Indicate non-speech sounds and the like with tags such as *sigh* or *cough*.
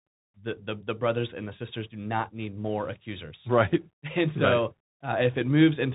the, the, the brothers and the sisters do not need more accusers. *laughs* Right. *laughs* And so right. Uh, if it moves into